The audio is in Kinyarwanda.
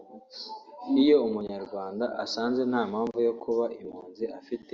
iyo Umunyarwanda asanze nta mpamvu yo kuba impunzi afite